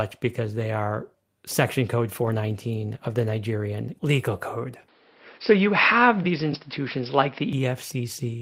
such because they are section code 419 of the Nigerian legal code. So you have these institutions like the EFCC,